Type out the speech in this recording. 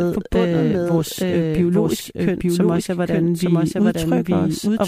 forbundet med øh, vores øh, biologiske køn, som også er, hvordan vi